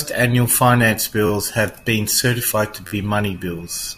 annual Finance Bills have not been certified to be Money Bills.